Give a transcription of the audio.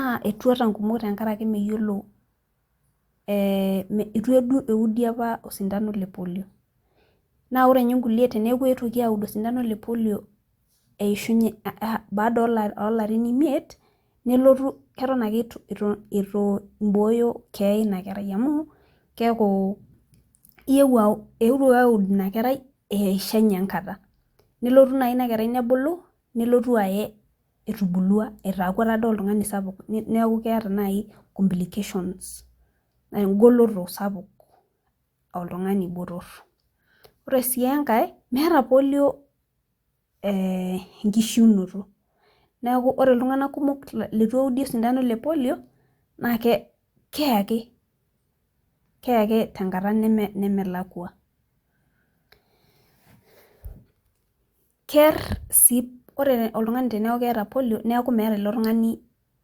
naa etuata inkumok tenkaraki meyiolo etu eeudi apa osindano lepolio naa iyiolo ninye inkulie tenepuonini aud osindano baada oolarin imiet keton ake etu ibooyo keeya eina kerai amu keeku etuoki aud inakerai eishunye enkata kelotu naaji inakerai nebulu nelotu aye etubulua , aaku taa dii oltung'ani sapu neeku keeta naaji inkuti complications ,wegoloto sapuk aa oltung'ani botor ore sii enkae meeta polio enkishunoto neeku ore itung'anak kumok letu eudi osintano lepolio naa keeye ake tenkata nemelakua ore pee eku meeta oltung'ani naa